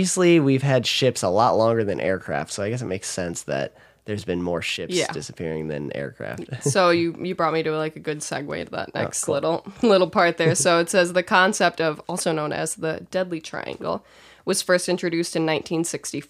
obviously we've had ships a lot longer than aircraft, so I guess it makes sense that there's been more ships yeah. disappearing than aircraft. so you you brought me to like a good segue to that oh, next oh, cool. little little part there. so it says the concept of also known as the deadly triangle was first introduced in 1964,